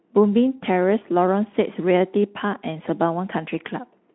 Moonbeam Terrace Lorong Six Realty Park and Sembawang Country Club